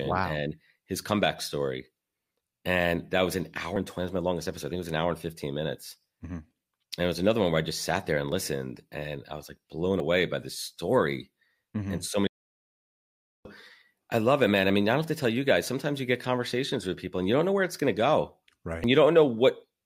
Wow. And his comeback story and that was an hour and 20 was my longest episode. I think it was an hour and 15 minutes. Mm-hmm. And it was another one where I just sat there and listened and I was like blown away by the story. Mm-hmm. And so many So I love it, man. I mean, I don't have to tell you guys, sometimes you get conversations with people and you don't know where it's going to go. Right. And you don't know what